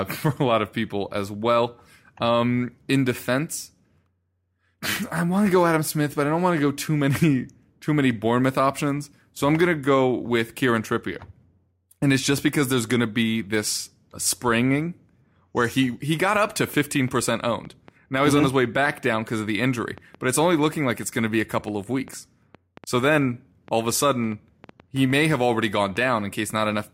for a lot of people as well. Um, in defense, I want to go Adam Smith, but I don't want to go too many too many Bournemouth options. So I'm going to go with Kieran Trippier, and it's just because there's going to be this springing where he he got up to 15% owned. Now he's mm-hmm. on his way back down because of the injury, but it's only looking like it's going to be a couple of weeks. So then all of a sudden he may have already gone down in case not enough